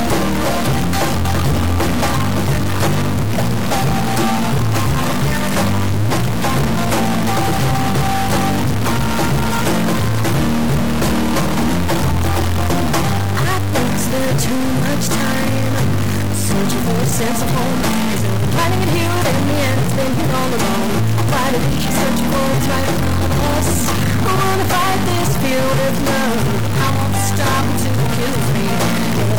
sense of home. Cause I've been finding it here within me and it's been here all along. Why do we keep searching for what's right in front of us? I wanna fight this fear with love. I won't stop until it kills me. Yeah,